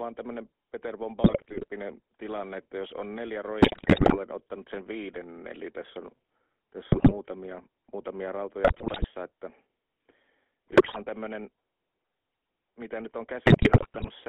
vaan tämmöinen Peter von Baak-tyyppinen tilanne, että jos on neljä projektia, niin olen ottanut sen viiden. Eli tässä on, tässä on muutamia, muutamia rautoja tulessa, että – Yksi on tämmöinen, mitä nyt on käsikirjoittanut